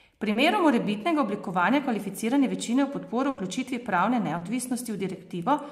V primeru morebitnega oblikovanja kvalificirane večine v podporo vključitvi pravne neodvisnosti v direktivo,